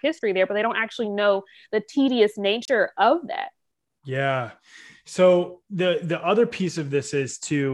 history there but they don't actually know the tedious nature of that yeah so the the other piece of this is too